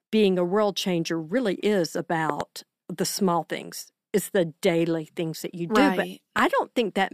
being a world changer really is about the small things, it's the daily things that you do. Right. But I don't think that